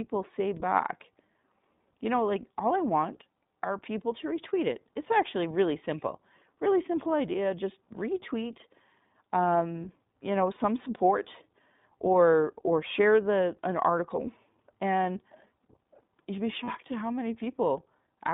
people say back, you know, like all I want are people to retweet it. It's actually really simple. Really simple idea. Just retweet, um, you know, some support or or share the an article and you'd be shocked at how many people